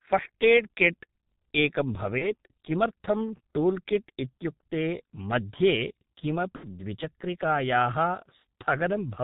first aid kit एकं भवेत् किमर्थम् टूल् किट् इत्युक्ते मध्ये किमपि द्विचक्रिकायाः स्थगनं